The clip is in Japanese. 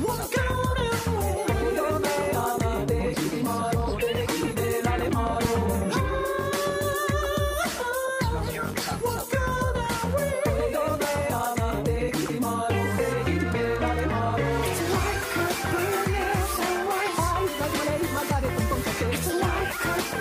What?